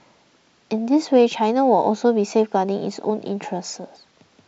in this way China will also be safeguarding its own interests